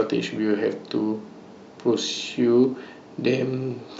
shortage we'll have to pursue them